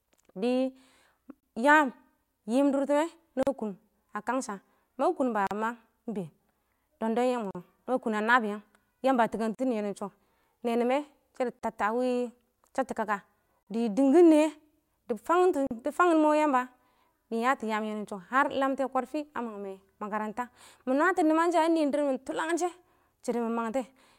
dɪ yaam yin durbime na kʊn a kansa, ma kʊn ɪng babama ɪng been doom-doom yɛ mʊ na kʊn a nabiyang yamba tɪkangtɪnɪ yɛ nɪ shɔ. Nɛɛn nɛ mɛ shɛ dɪ tattɔ a wɪ dɪ shatɔ kaka dɪ dɪngkɪn nɪyɛ, dɪ fangtɪn mɔ yamba nɪ yatɔ yaam yɛ nɪ shɔ, har lamtɛ koɔfɪ a mang mɛ makranta, mɪ nwatɔ nɪman sha a nɪɪn dɪrr mɪn tulanshɪn shɪdɪ mɪ mangtɛ